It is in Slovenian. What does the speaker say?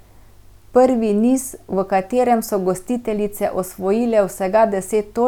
Prvi niz, v katerem so gostiteljice osvojile vsega deset